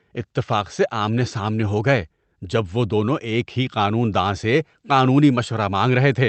اتفاق سے آمنے سامنے ہو گئے جب وہ دونوں ایک ہی قانون داں سے قانونی مشورہ مانگ رہے تھے۔